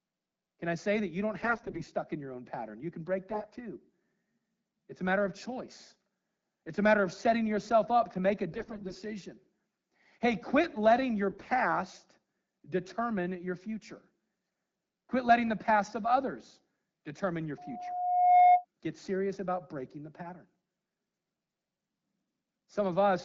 Can I say that you don't have to be stuck in your own pattern? You can break that too. It's a matter of choice, it's a matter of setting yourself up to make a different decision. Hey, quit letting your past determine your future. Quit letting the past of others determine your future. Get serious about breaking the pattern. Some of us